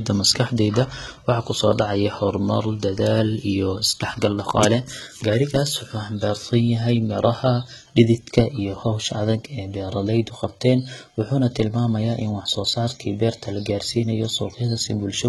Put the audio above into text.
maskaxdayda waxa ku soo dhacaya horumar, dadaal iyo is dhexgal dhaqaale. Gaarigaas wuxuu xambaarsan yahay midhaha dhididka iyo hawsha adag ee ay beeraleydu qabteen, wuxuuna tilmaamayaa in waxsoosaarkii beerta la gaarsiinayo suuqyada si bulsho